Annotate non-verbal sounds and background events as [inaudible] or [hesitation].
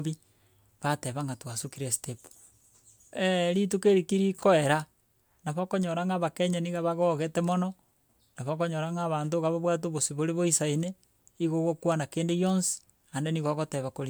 bateba ng'a twasukire estep. [hesitation] rituko eri ki rikoera nabo okonyora ng'a abakenya nigo bagogete mono, nabo okonyora ng'a abanto babobwate obosibori boisaine, igo ogokwana kende gionsi naende nigo ogoteba